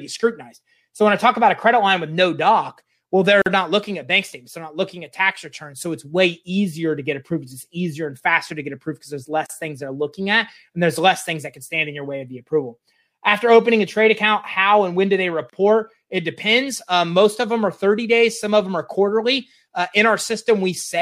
get scrutinized. So when I talk about a credit line with no doc, well, they're not looking at bank statements, they're not looking at tax returns. So it's way easier to get approved. It's easier and faster to get approved because there's less things they're looking at, and there's less things that can stand in your way of the approval. After opening a trade account, how and when do they report? It depends. Um, most of them are 30 days, some of them are quarterly. Uh, in our system, we